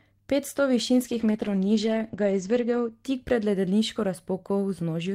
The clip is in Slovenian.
Petsto višinskih metrov niže ga je izvrgel tik pred ledeniško razpoko v vznožju